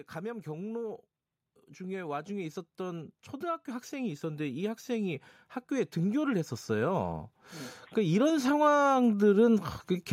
감염 경로 중에 와중에 있었던 초등학교 학생이 있었는데 이 학생이 학교에 등교를 했었어요. 그까 그러니까 이런 상황들은 그